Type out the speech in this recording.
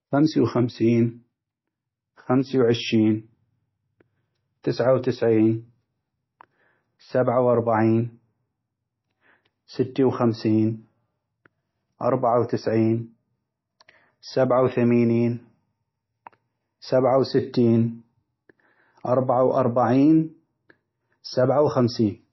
خمسي وخمسين ، خمسي وعشين ، تسعة وتسعين ، سبعة وأربعين ، ستي وخمسين ، أربعة وتسعين ، سبعة وثمينين ، سبعة وستين ، أربعة وأربعين ، سبعة وخمسين